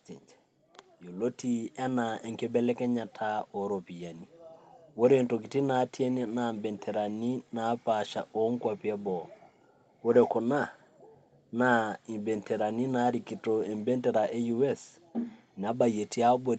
exchange yeloti anaa enkibelekenyata ooropiyiani, ore ntokitin natii ene naa mbenterani napaasha oonkwapi eboo ,ore kunaa naa mbenterani naarikito embentera eyues, nebaiye te abori